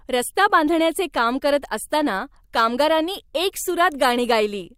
रस्ता बांधण्याचे काम करत असताना कामगारांनी एकसुरात गाणी गायली.